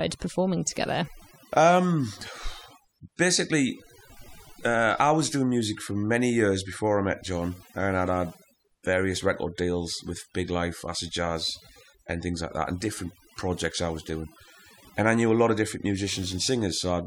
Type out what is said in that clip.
performing together. Um, basically, uh, I was doing music for many years before I met John, and I'd had various record deals with Big Life, Acid Jazz, and things like that, and different projects I was doing and I knew a lot of different musicians and singers, so I'd